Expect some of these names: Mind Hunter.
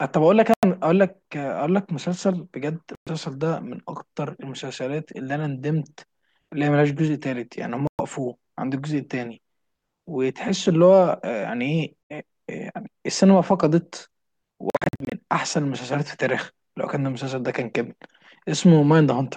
آه، طب اقول لك انا اقول لك اقول لك مسلسل بجد المسلسل ده من اكتر المسلسلات اللي انا ندمت اللي هي ملهاش جزء تالت يعني هم وقفوه عند الجزء التاني وتحس اللي هو آه، يعني ايه آه، آه، يعني السينما فقدت واحد من احسن المسلسلات في التاريخ لو كان المسلسل ده كان كامل اسمه مايند هانتر